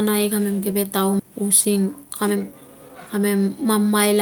i keve taumem using kamem, kamem mamaila